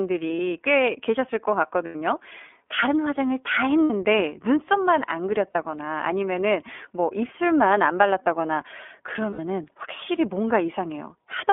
분들이 꽤 계셨을 것 같거든요. 다른 화장을 다 했는데 눈썹만 안 그렸다거나 아니면은 뭐 입술만 안 발랐다거나 그러면은 확실히 뭔가 이상해요. 하던